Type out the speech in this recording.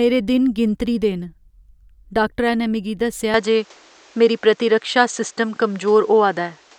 मेरे दिन गिनतरी दे न। डाक्टरै ने मिगी दस्सेआ जे मेरी प्रतिरक्षा सिस्टम कमजोर होआ दा ऐ।